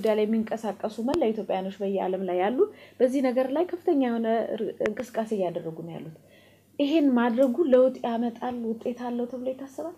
ጉዳይ ላይ የሚንቀሳቀሱ መላ ኢትዮጵያያኖች በየዓለም ላይ ያሉ በዚህ ነገር ላይ ከፍተኛ የሆነ እንቅስቃሴ እያደረጉ ነው ያሉት። ይሄን ማድረጉ ለውጥ ያመጣል፣ ውጤት አለው ተብሎ ይታሰባል።